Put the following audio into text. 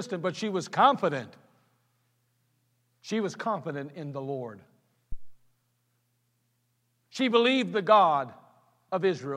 but she was confident. She was confident in the Lord. She believed the God of Israel.